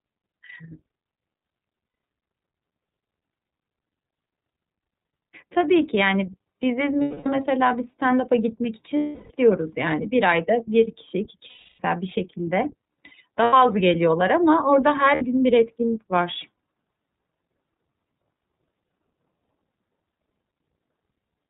Tabii ki yani biz İzmir'de mesela bir stand-up'a gitmek için bekliyoruz yani. Bir ayda bir kişi, iki kişi mesela bir şekilde daha az geliyorlar ama orada her gün bir etkinlik var.